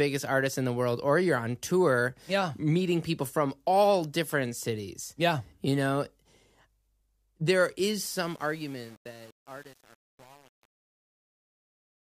biggest artist in the world or you're on tour. Yeah. Meeting people from all different cities. Yeah. You know, there is some argument that artists are qualified to make a statement